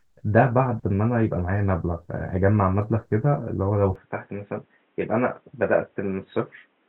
ده بعد ما انا يبقى معايا مبلغ اجمع مبلغ كده اللي هو لو فتحت مثلا يبقى انا بدأت من الصفر